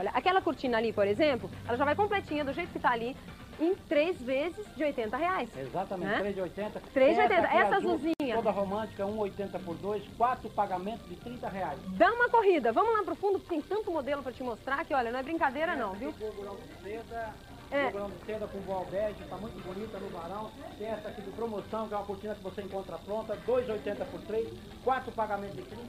Olha, aquela cortina ali, por exemplo, ela já vai completinha do jeito que tá ali, em três vezes de 80 reais. Exatamente, né? 3 de 80. 3 de 80, essa, essa azulzinha. Toda romântica, 1,80 por 2, quatro pagamentos de 30 reais. Dá uma corrida, vamos lá pro fundo, porque tem tanto modelo para te mostrar que, olha, não é brincadeira essa não, viu? Cedo, é. Jogando seda com Valverde, está muito bonita no varão. Tem essa aqui de promoção, que é uma cortina que você encontra pronta, 2,80 por 3, quatro pagamentos de 30.